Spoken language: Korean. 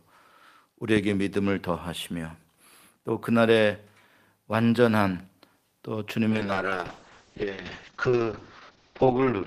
우리에게 믿음을 더하시며 또 그날의 완전한 또 주님의 나라의 그 복을